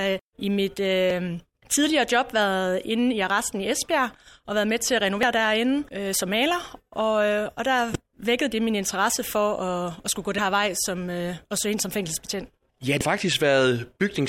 øh, i mit øh, tidligere job været inde i arresten i Esbjerg og været med til at renovere derinde som maler. Og, og der vækkede det min interesse for at, at skulle gå denne her vej som, og søge ind som fængselsbetjent. Ja, du faktisk været